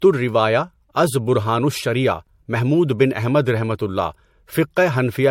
الرِّوایہ از بُرہانُ الشَّریعہ محمود بن احمدؒ، فقہ حنفیہ